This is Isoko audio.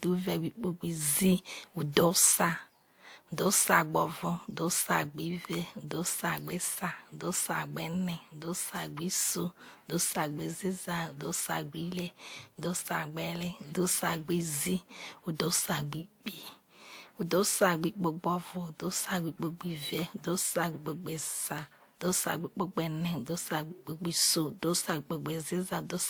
gbe izii udhe ezeza udhe ezeza gbe ovo udhe ezeza gbe ive udhe ezeza gbe esa udhe ezeza gbe ene udhe ezeza gbe iso udhe ezeza